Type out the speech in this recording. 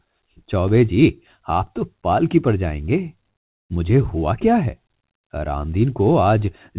चौबे जी आप तो पालकी पर जाएंगे मुझे हुआ क्या है रामदीन को आज